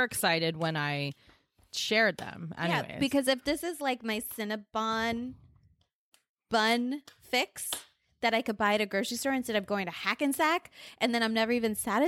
excited when I shared them. Anyways. Yeah, because if this is like my Cinnabon bun fix that I could buy at a grocery store instead of going to Hackensack, and then I'm never even